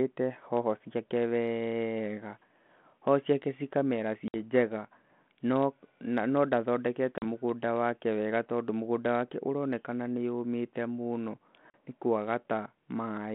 hoho ciake wega, hoho ciake cikamera ciĩ njega, no ndathondekete mũgũnda wake wega, tondũ mũgũnda wake ũronekana nĩ ũmĩte mũno nĩ kũaga ta maaĩ,